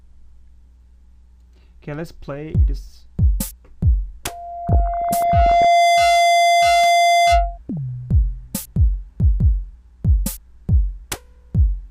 okay let's play this